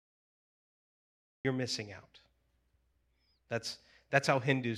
You're missing out. That's, that's how Hindus